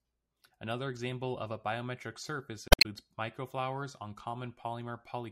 Another example of a biomimetic surface includes micro-flowers on common polymer